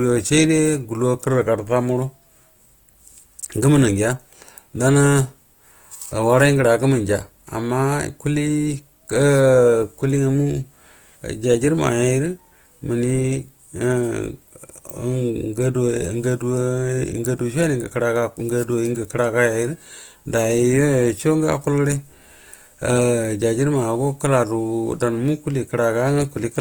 sai de guluwa kərə godfa muro gəmunə ngiya dana warai ngəra gəmənja amma kulia kuli ngamu jajirma yairə inni a ngu-ngadu-ngadu wai-ngadu sho yani kəragainu ngadu ngu kəraga gayira dayi yoyisho ngə akul gəre ja jirma go kəladu danmu kuli kəraga nga kuli